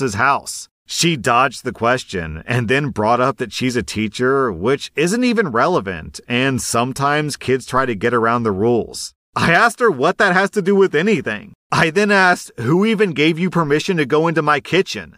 house. She dodged the question and then brought up that she's a teacher, which isn't even relevant, and sometimes kids try to get around the rules. I asked her what that has to do with anything. I then asked, Who even gave you permission to go into my kitchen?